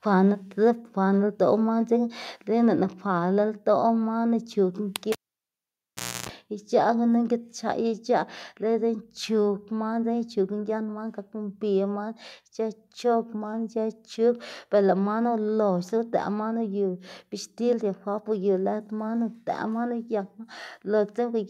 kwaná trip kwaná ldoꞌ man dzekna dzekna lëꞌná kwala ldoꞌ man ic̲h̲ugná gid ic̲h̲aꞌ gunu gid c̲h̲aꞌy ic̲h̲aꞌ lego dzekna ic̲h̲ugná man dzekna ic̲h̲ugná yan man gak mbi man ic̲h̲ë chog man ic̲h̲ë chug be lëꞌ man uloxla udëꞌ man uyu bixtil diafap uyu lëd man udëꞌ man uyak man lox ga dzekna